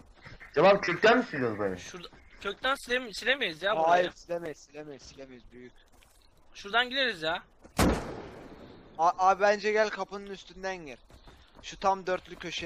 Cem abi kökten mi siliyoruz beni? Şurada kökten silem silemeyiz ya Aa, burayı. Hayır silemeyiz silemeyiz silemeyiz büyük. Şuradan gireriz ya. A abi bence gel kapının üstünden gir. Şu tam dörtlü köşe.